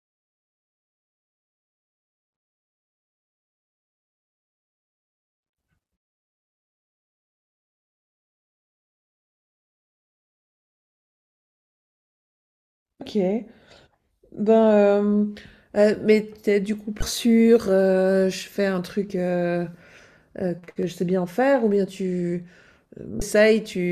OK. Ben, hem, heu, mais t'es du coup sûre, heu, je fais un truc, heu heu, que je sais bien faire ou bien tu, hem, tu